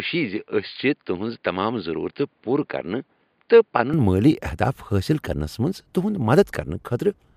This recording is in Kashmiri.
خوشی ز أسۍ چھ تہنٛزٕ تمام ضرورتہٕ پورٕ کرنہٕ تہٕ پنن مٲلی اہداف حٲصل کرنس منٛز تُہند مدد کرنہٕ خٲطرٕ